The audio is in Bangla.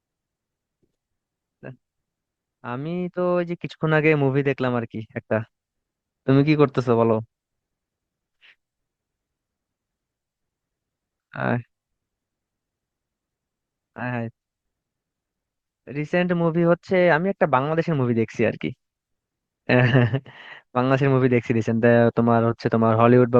আমি তো ওই যে কিছুক্ষণ আগে মুভি দেখলাম আর কি একটা তুমি কি করতেছো বলো আহ, আহ, রিসেন্ট মুভি হচ্ছে আমি একটা বাংলাদেশের মুভি দেখছি আর কি আহ, বাংলাদেশের মুভি দেখছি রিসেন্ট তোমার হচ্ছে তোমার হলিউড বা